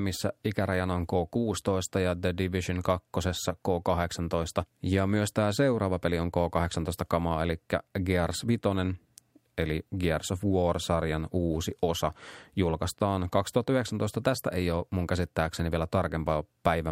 ikärajana on K16 ja The Division 2 K18. Ja myös tämä seuraava peli on K18-kamaa eli Gears 5 eli Gears of War-sarjan uusi osa julkaistaan 2019. Tästä ei ole mun käsittääkseni vielä tarkempaa